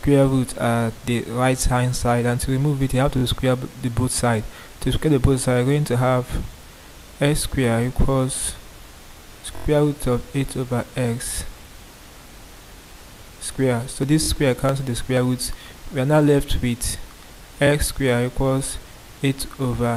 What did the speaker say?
square root at the right hand side and to remove it you have to square the both side. To square the both side, you are going to have x square equals square root of 8 over x square. So this square cancels the square roots. We are now left with x square equals 8 over